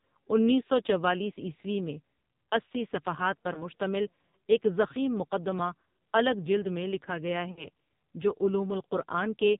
انیس سو چوالیس عیسوی میں اسی صفحات پرمشتمل ایک ضخیم مقدمہ الگ جلد میں لکھاگیاہے جوعلوم القرآن کے